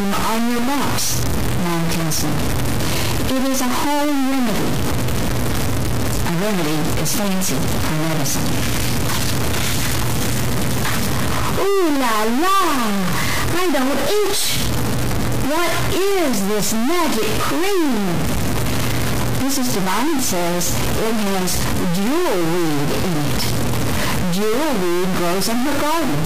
on your bumps, Mom tells me. It is a home remedy. A remedy is fancy for medicine. Ooh la la! I don't itch! What is this magic cream? Mrs. Devine says it has jewelweed in it. Jewelweed grows in her garden.